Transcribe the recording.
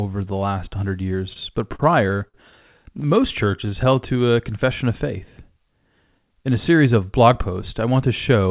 over the last hundred years, but prior, most churches held to a confession of faith. In a series of blog posts, I want to show